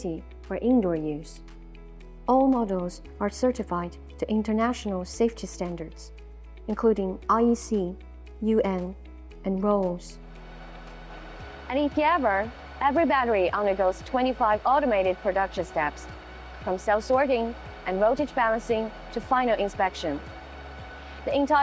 for indoor use. All models are certified to international safety standards, including IEC, UN, and RoHS. And if you ever Every battery undergoes 25 automated production steps, from cell sorting and voltage balancing to final inspection. The entire